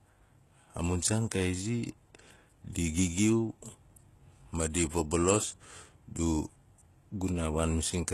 a mun saan di gigiu ma di vabolos du guma waan masing